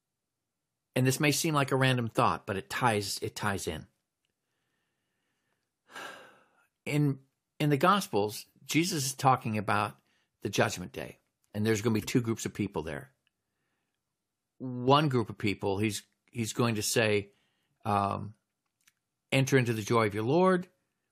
and this may seem like a random thought, but it ties it ties in in in the Gospels, Jesus is talking about the judgment day, and there's going to be two groups of people there. One group of people, he's he's going to say, um, "Enter into the joy of your Lord."